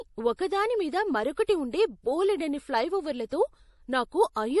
ఒకదాని మీద మరొకటి ఉండే బోలెడన్ని ఫ్లైఓవర్లతో నాకు